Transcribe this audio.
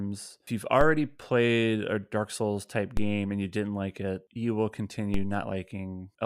terms, if you've already played a Dark Souls type game and you didn't like it, you will continue not liking